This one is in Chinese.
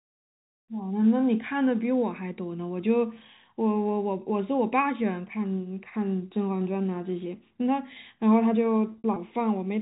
哇，那那你看的比我还多呢。我就我我我我是我爸喜欢看看《甄嬛传》呐这些，那然后他就老放，我没